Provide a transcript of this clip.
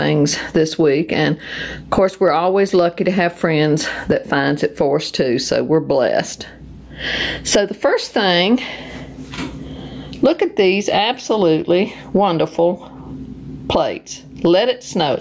things this week. And, of course, we're always lucky to have friends that finds it for us, too. So we're blessed. So the first thing, look at these absolutely wonderful plates. Let It Snow. It's